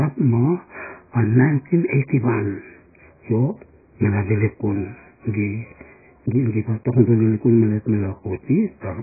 ma naentin eity wan yo mila lilikun di di di vatak lilikun malet mila kute tar